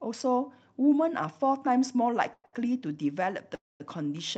also women are four times more likely to develop the condition